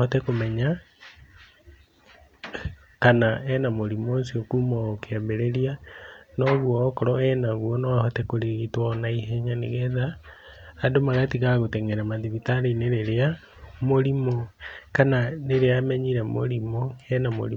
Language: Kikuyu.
ahote kũmenya kana ena mũrimũ ũcio kũma o kĩambĩrĩria, noguo okorwo enaguo no ahote kũrigitwo ona ihenya, nĩgetha andũ magatigaga gũteng'era mathibitari-inĩ rĩrĩa mũrimũ, kana rĩrĩa amenyire ena mũrimũ,